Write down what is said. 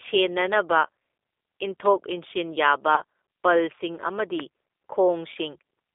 ꯁꯦꯟꯅꯅꯕ ꯏꯤꯟꯊꯣꯛ ꯏꯟꯁꯤꯟ ꯌꯥꯕ ꯄꯜꯁꯤꯡ ꯑꯃꯗꯤ ꯈꯣꯡꯁꯤꯡ